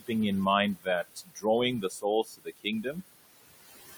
keeping in mind that drawing the souls to the kingdom